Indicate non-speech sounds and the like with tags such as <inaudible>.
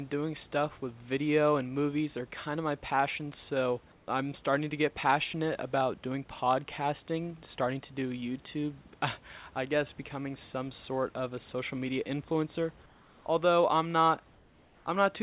doing stuff with video and movies are kind of my passions, so I'm starting to get passionate about doing podcasting, starting to do YouTube, <laughs> I guess becoming some sort of a social media influencer. Although I'm not I'm not too